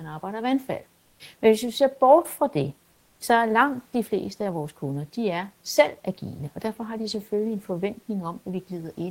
arbejder vandfald. Men hvis vi ser bort fra det, så er langt de fleste af vores kunder, de er selv agile, og derfor har de selvfølgelig en forventning om, at vi glider ind